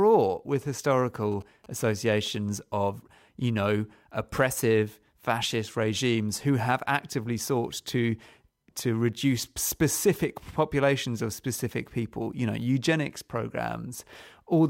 with historical associations of, you know, oppressive fascist regimes who have actively sought to to reduce specific populations of specific people, you know, eugenics programs, all